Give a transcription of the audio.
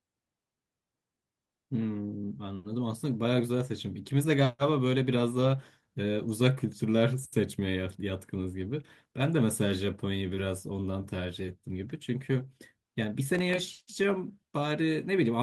Hmm, anladım. Aslında bayağı güzel seçim. İkimiz de galiba böyle biraz daha e, uzak kültürler seçmeye yat- yatkınız gibi. Ben de mesela Japonya'yı biraz ondan tercih ettim gibi. Çünkü yani bir sene yaşayacağım bari ne bileyim